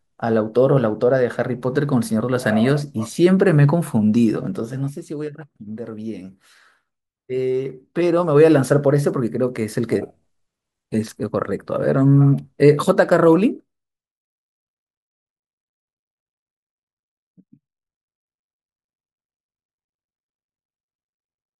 al autor o la autora de Harry Potter con El Señor de los Anillos y siempre me he confundido, entonces no sé si voy a responder bien. Eh, pero me voy a lanzar por ese porque creo que es el que Es que correcto. A ver, mm, eh, J.K. Rowling.